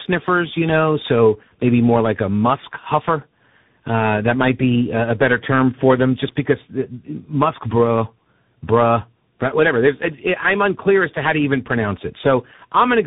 sniffers, you know. So maybe more like a Musk huffer. Uh, that might be a, a, better term for them, just because the, uh, Musk bro, bruh, bruh whatever. There's, it, it, I'm unclear as to how to even pronounce it. So I'm going to